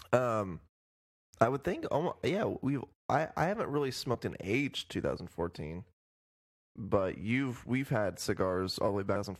Um, I would think, almost, yeah, we've. I I haven't really smoked in age 2014, but you've we've had cigars all the way back 2014